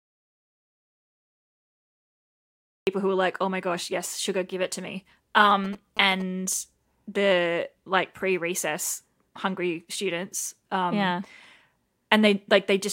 people who were like, Oh my gosh, yes, sugar, give it to me. Um and the like pre recess hungry students. Um yeah and they like they just